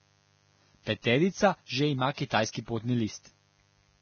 Peterica že ima kitajski potni list ...